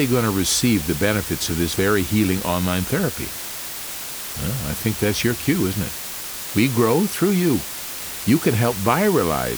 going to receive the benefits of this very healing online therapy? Well, I think that's your cue, isn't it? We grow through you. You can help viralize